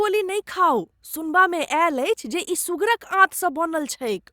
गोली नहि खाउ। सुनबामे आयल अछि जे ई सुगरक आंतसँ बनल छैक।